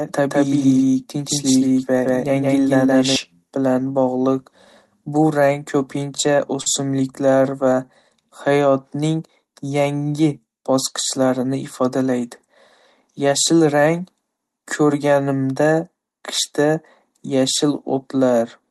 tabiiylik, tinchlik va yangilanish bilan bog'liq. Bu rang ko'pincha o'simliklar va hayotning yangi bosqichlarini ifodalaydi. Yashil rangni ko'rganimda, qishda yashil o'tlar